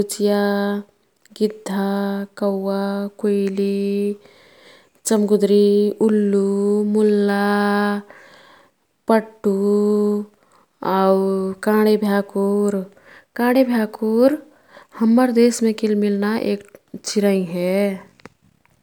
गुर्गुचिया, गिद्धा, कौवा, कुइली, चमगुदरी, उल्लु, मुल्ला, पट्टु आऊ काँडे भ्याकुर। काँडे भ्याकुर हम्मर देशमे किल मिल्ना एक चिरै हे।